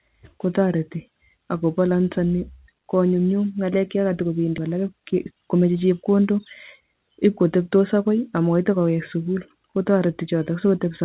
kotoreti ak kopolonseni konyumnyum ngalek chokotobendi alak komoche chepkondok iib kotebtos akoi amun itee kowek sukul kotoreti choto sikotebso